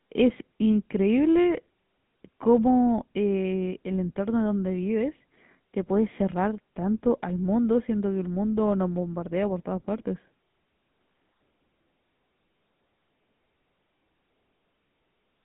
es increíble cómo eh, el entorno donde vives te puede cerrar tanto al mundo, siendo que el mundo nos bombardea por todas partes.